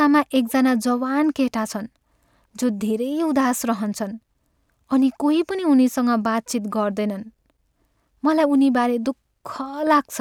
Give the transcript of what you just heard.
एकजना जवान केटा छन् जो धेरै उदास रहन्छन् अनि कोही पनि उनीसँग बातचित गर्दैनन्। मलाई उनीबारे दुःख लाग्छ।